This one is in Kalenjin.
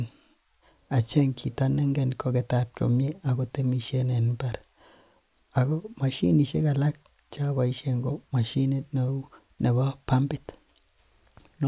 nengen koketat komnye ak kotemishen en imbar, ak ko moshinishek alak choboishen ko cheu nebo pampit